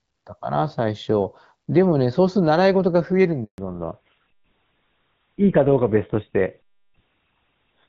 たかな、最初。でもね、そうすると習い事が増えるんどんどん。いいかどうか別として。